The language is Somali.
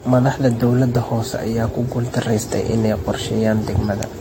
Madaxda dowladda hoose ayaa ku guuldareystay in ay u qorsheeyaan degmada.